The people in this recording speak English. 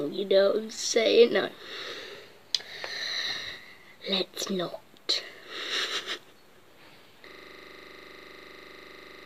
you know what I'm saying? No. Let's not.